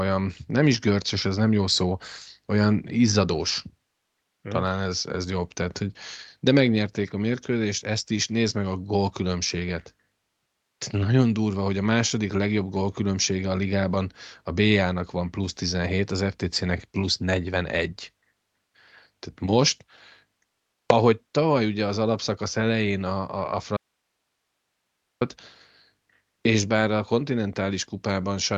olyan nem is görcsös, ez nem jó szó, olyan izzadós Hm. Talán ez, ez jobb. Tehát, hogy, de megnyerték a mérkőzést, ezt is, nézd meg a gólkülönbséget. Nagyon durva, hogy a második legjobb gólkülönbsége a ligában a BA-nak van plusz 17, az FTC-nek plusz 41. Tehát most, ahogy tavaly ugye az alapszakasz elején a, a, a Fradi és bár a kontinentális kupában sajnos